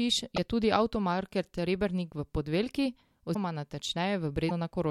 je tudi Avtomarket Rebernik v Podvelki oziroma natančneje v Breznu na